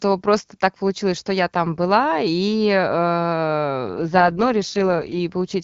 то просто так получилось, что я там была и э, заодно решила и получить